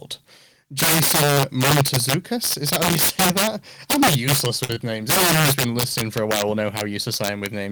Jason Montezukas. Is that how you say that? I'm useless with names. Anyone who's been listening for a while will know how useless I am with names.